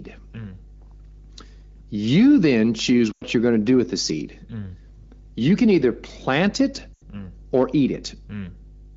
Mm. You then choose what you're going to do with the seed. Mm. You can either plant it mm. or eat it, mm.